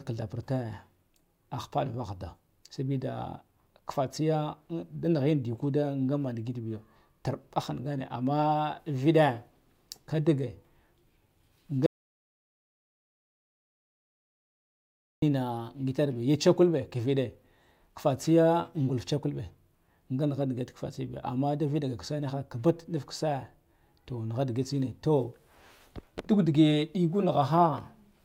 tigila ɓarta ahabanva nghagda sabi da fatsiya danigh diluwda gamagi turb ahangane, amman viɗah kadigi ga yanina gitar be ya chikulɓe kiviɗah fatsiya, amman da viɗga kitsa nigath kubut nivi kitsa toh nigha ganigh nighbe.